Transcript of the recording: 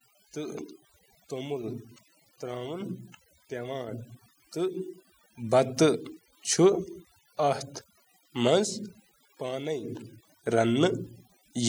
توٚمُل تہٕ باقی اناج بناوان چھِ، تہٕ سبزی تہٕ سوپ تہِ ہٮ۪کَن سٹیم کٔرِتھ۔